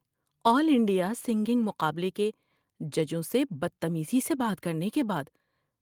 آل India singing مقابلے کے ججوں سے بدتمیزی سے بات کرنے کے بعد